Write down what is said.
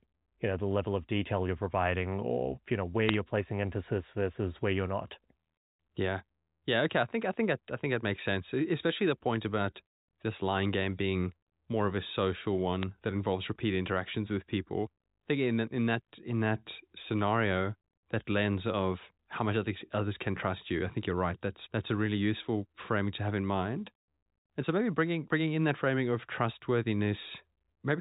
you know, the level of detail you're providing or, you know, where you're placing emphasis versus where you're not. Yeah. Yeah. Okay. I think, I think, that, I think that makes sense, especially the point about this lying game being more of a social one that involves repeat interactions with people think in in that in that scenario, that lens of how much others others can trust you. I think you're right. That's that's a really useful framing to have in mind. And so maybe bringing bringing in that framing of trustworthiness, maybe we